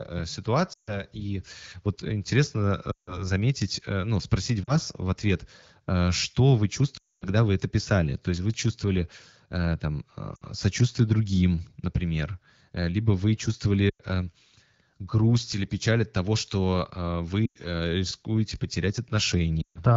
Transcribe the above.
э, ситуация. И вот интересно заметить, э, ну, спросить вас в ответ, э, что вы чувствовали, когда вы это писали. То есть вы чувствовали э, там э, сочувствие другим, например, э, либо вы чувствовали... Э, грусть или печаль от того, что э, вы э, рискуете потерять отношения.